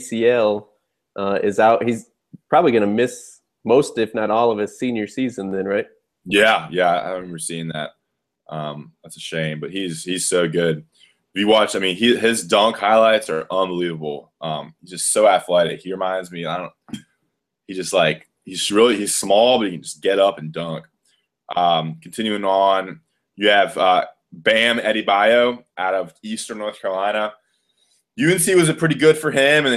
ACL. Uh, is out. He's probably going to miss most, if not all, of his senior season. Then, right? Yeah, yeah. I remember seeing that. Um, that's a shame, but he's he's so good. If you watch, I mean, he, his dunk highlights are unbelievable. Um, he's just so athletic. He reminds me. I don't. He just like he's really he's small, but he can just get up and dunk. Um, continuing on, you have uh, Bam Bio out of Eastern North Carolina. UNC was a pretty good for him, and then